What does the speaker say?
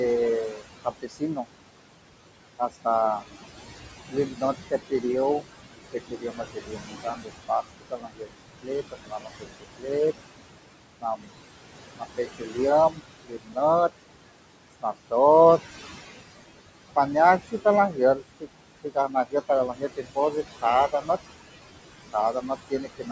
de campesino hasta lin not kej pidiow kej pidiow makiej mi liow kej despas mi kual najier bicicleta sanam kiej ciclet nam napey tiliem limnot nashot pajneat shik alnajier shik alnajiet ajnajiet tiempos y cada nüt cada nut tiene que